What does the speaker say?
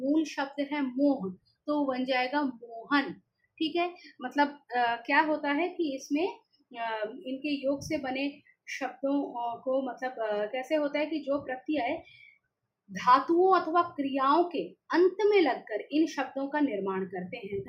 मूल शब्द है मोह तो बन जाएगा मोहन ठीक है मतलब आ, क्या होता है कि इसमें आ, इनके योग से बने शब्दों को मतलब आ, कैसे होता है कि जो प्रत्यय धातुओं अथवा क्रियाओं के अंत में लगकर इन शब्दों का निर्माण करते हैं